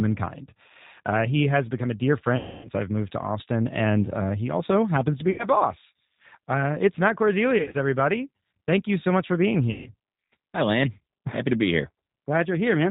humankind. Uh, he has become a dear friend since I've moved to Austin, and uh, he also happens to be boss. Uh, it's Matt Korzelius, everybody. Thank you so much for being here. Hi, Lan. Happy to be here. Glad you're here, man.